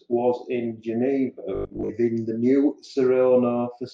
was in Geneva, within the new Serono